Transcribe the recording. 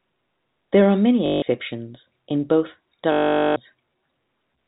There are many exceptions in both directions.